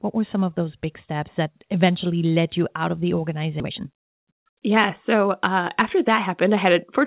What were some of those big steps that eventually led you out of the organization, situation? Yeah. So uh, after that happened, I had a,